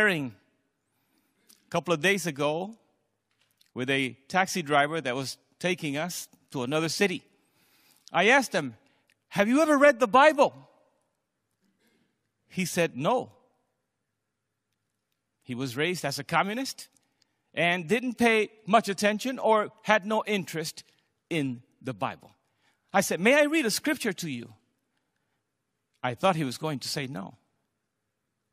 sharing a couple of days ago with a taxi driver that was taking us to another city. I asked him, Have you ever read the Bible? He said, No. He was raised as a communist and didn't pay much attention or had no interest in the Bible. I said, May I read a scripture to you? I thought he was going to say no,